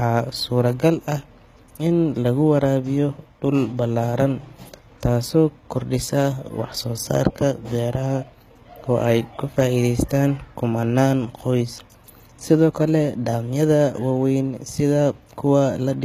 waxay suragal aah ini laguwarabiyoh dulka